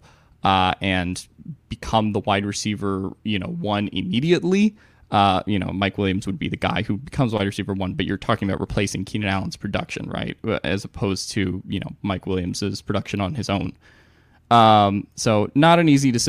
uh, and become the wide receiver, you know, one immediately. Uh, you know, Mike Williams would be the guy who becomes wide receiver one, but you're talking about replacing Keenan Allen's production, right? As opposed to, you know, Mike Williams's production on his own. Um, so not an easy